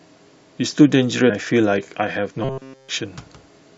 it's too dangerous I feel like I have no protection